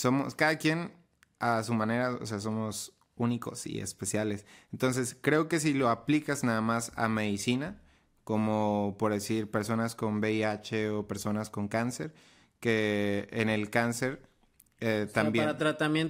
somos cada quien a su manera, o sea, somos únicos y especiales. Entonces, creo que si lo aplicas nada más a medicina, como por decir personas con VIH o personas con cáncer, que en el cáncer eh, también... Para tratamiento